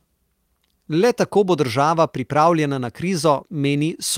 Le tako bo država pripravljena na krizo, meni